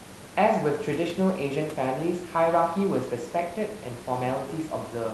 as with traditional Asian families hierarchy was respected and formalities observed